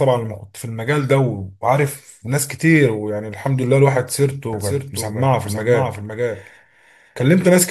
طبعا اللي كنت في المجال ده وعارف ناس كتير ويعني الحمد لله الواحد سيرته كانت مسمعه في المجال كلمت ناس